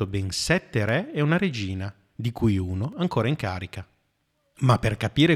ben sette re e una regina, di cui uno ancora in carica. Ma per capire